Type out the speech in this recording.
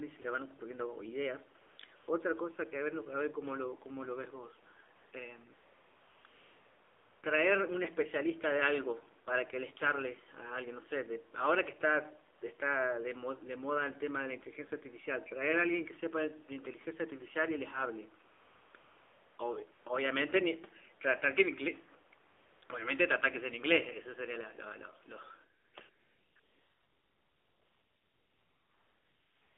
y se le van ocurriendo ideas. Otra cosa que a ver, a ver cómo lo, cómo lo ves vos. Eh, traer un especialista de algo para que les charle a alguien, no sé, de- ahora que está, está de, mo- de moda el tema de la inteligencia artificial, traer a alguien que sepa de inteligencia artificial y les hable. Ob- obviamente, ni- tratar que en inglés, obviamente tratar que sea en inglés, ese sería la, lo- lo- lo-